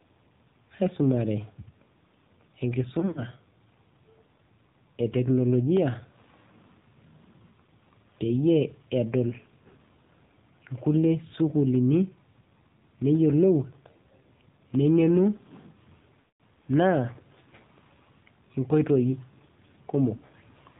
aisumare enkisuma e teknolojia peyie edol inkulie sukulini neyiolou neng'enu naa inkoitoi kumok